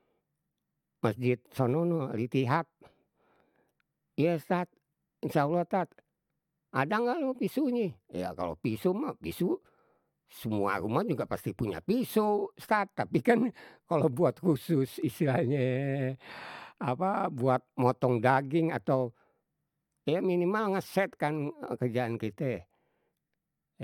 masjid sono no, al itihad. Iye ustad insyaallah tad, ada nggak lo pisonye, ya kalau piso mah, piso semua rumah juga pasti punya piso ustad, tapi kan kalau buat khusus istilahnye apa buat motong daging atau ya minimal ngesetkan kerjaan kite